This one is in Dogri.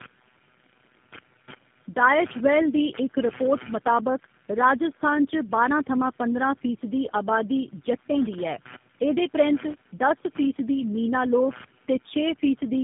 डायच वेल दी इक रिपोर्ट मताबक, राजस्थान च बारां थमां पंदरां फीसदी अबादी जट्टें दी ऐ, एह्‌‌‌दे परैंत्त दस फीसदी मीना लोक ते छे फीसदी